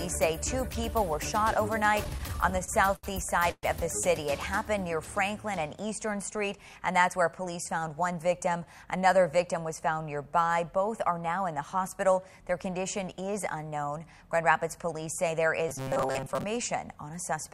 say two people were shot overnight on the southeast side of the city. It happened near Franklin and Eastern Street, and that's where police found one victim. Another victim was found nearby. Both are now in the hospital. Their condition is unknown. Grand Rapids police say there is no information on a